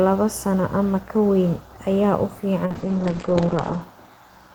laba sano ama ka weyn ayaa u fiican in la gowraco.